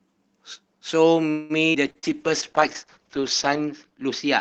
show me the cheapest flights to Saint Lucia